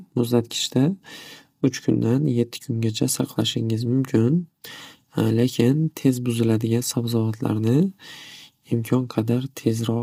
Muzlatkichda uch kundan yetti kungacha saqlashingiz mumkin. Lekin tez buziladigan sabzavotlarni imkon qadar tezroq